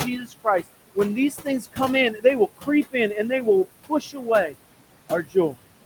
Jesus Christ, when these things come in, they will creep in and they will push away our joy.